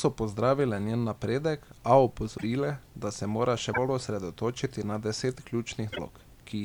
so pozdravile njen napredek, a opozorile, da se mora še bolj osredotočiti na deset ključnih nalog, ki